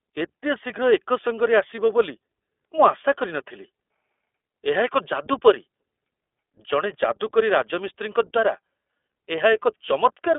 ଏତେ ଶୀଘ୍ର ଏକ ସଙ୍ଗରେ ଆସିବ ବୋଲି ମୁଁ ଆଶା କରି ନ ଥିଲି ଏହା ଏକ ଯାଦୁ ପରି! ଜଣେ ଯାଦୁକରୀ ରାଜମିସ୍ତ୍ରୀଙ୍କ ଦ୍ୱାରା ଏହା ଏକ ଚମତ୍କାର